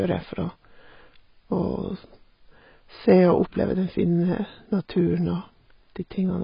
for å å sn se og oppleve den fine naturen og de tingene